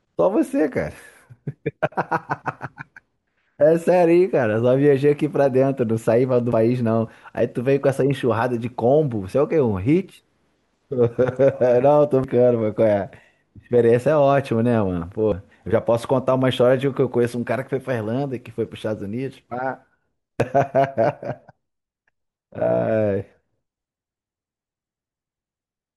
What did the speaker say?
Só você, cara. É sério aí, cara. Só viajei aqui pra dentro, não saí pra- do país, não. Aí tu veio com essa enxurrada de combo. Você é o quê? Um hit? Não, tô brincando, mano. Qual é? Experiência é ótima, né, mano? Pô, eu já posso contar uma história de que eu conheço um cara que foi pra Irlanda, que foi pros Estados Unidos. Pá. Ai.